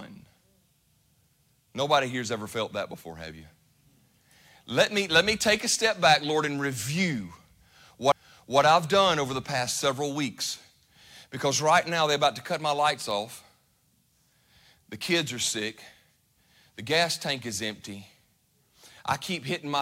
done? Nobody here's ever felt that before, have you? Let me, let me take a step back, Lord, and review what I've done over the past several weeks. Because right now they're about to cut my lights off. The kids are sick. The gas tank is empty. I keep hitting my